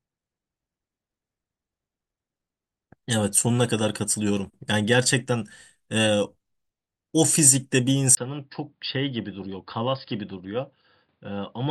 evet, sonuna kadar katılıyorum. Yani gerçekten o fizikte bir insanın çok şey gibi duruyor, kalas gibi duruyor. Ee, ama